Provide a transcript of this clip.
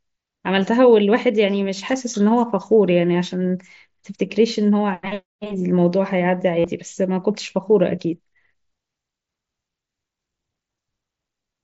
عملتها والواحد يعني مش حاسس ان هو فخور يعني عشان ما تفتكريش ان هو عادي الموضوع هيعدي عادي بس ما كنتش فخورة اكيد